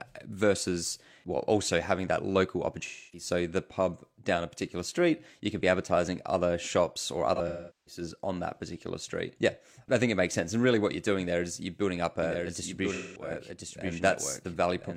versus, well, also having that local opportunity. So the pub down a particular street, you could be advertising other shops or other places on that particular street. Yeah, I think it makes sense. And really, what you're doing there is you're building up a, a distribution network. And that's the value